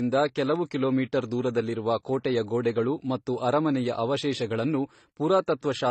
ಕೆಲವು ಕಿಲೋಮೀಟರ್ ದೂರದಲ್ಲಿರುವ ಕೋಟೆಯ ಗೋಡೆಗಳು ಮತ್ತು ಅರಮನೆಯ ಅವಶೇಷಗಳನ್ನು ಪುರಾತತ್ತ್ವ